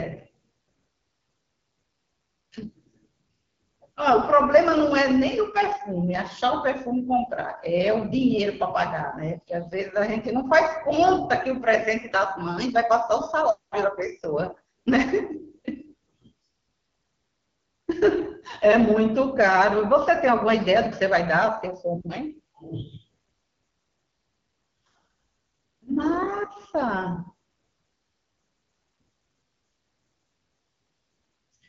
Ah, o problema não é nem o perfume, achar o perfume e comprar, é o dinheiro para pagar, né? Porque às vezes a gente não faz conta que o presente das mães vai passar o salário da pessoa. É muito caro. Você tem alguma ideia do que você vai dar se eu for mãe? Massa!